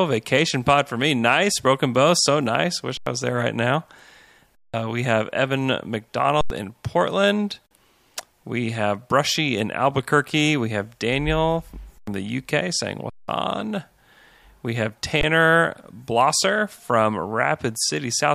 Vacation pod for me. Nice. Broken Bow. So nice. Wish was there right now. Uh, we have Evan McDonald in Portland. We have Brushy in Albuquerque. We have Daniel from the UK saying, What's on? We have Tanner Blosser from Rapid City, South